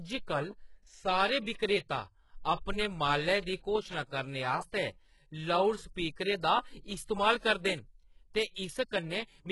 अज्ज-कल सारे विक्रेता अपने मालै दी घोशना करने आस्तै लाउडस्पीकरें दा इस्तेमाल करदे न ते इस कन्नै